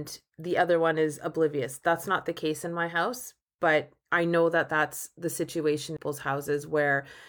the other one is oblivious. That's not the case in my house, but I know that that's the situation people's houses where,